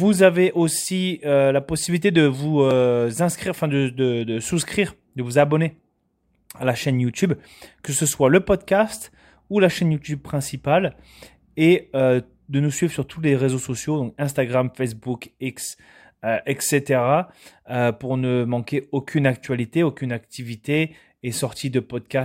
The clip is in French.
Vous avez aussi la possibilité de vous inscrire, enfin de, souscrire, de vous abonner à la chaîne YouTube, que ce soit le podcast ou la chaîne YouTube principale, et de nous suivre sur tous les réseaux sociaux, donc Instagram, Facebook, X, euh, etc. Euh, pour ne manquer aucune actualité, aucune activité et sortie de podcast